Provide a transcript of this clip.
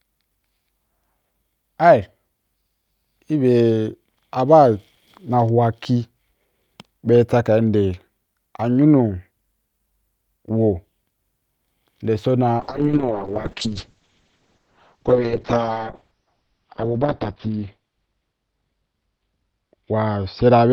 ai i be a ba na waki be tsaka i nde a nyunu wo nde so dan a nyunu’a waki ko be tsa abu ba tati wa fyia dan